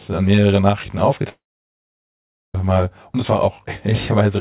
es sind an mehrere Nachrichten aufgeteilt einfach mal, und es war auch ehrlicherweise